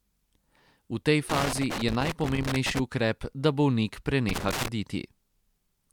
V tej fazi je najpomembnejši ukrep, da bolnik preneha kaditi.